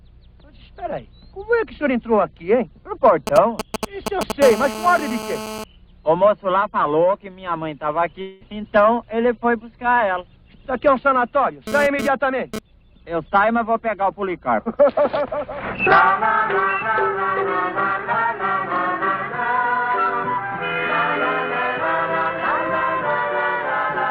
Mas espera aí. Como é que o senhor entrou aqui, hein? No portão. Isso eu sei, mas com ordem de quem? O moço lá falou que minha mãe estava aqui, então ele foi buscar ela. Isso aqui é um sanatório. Sai imediatamente. Eu saio, mas vou pegar o Policarpo.